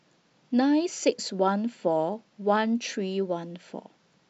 nine six one four one three one four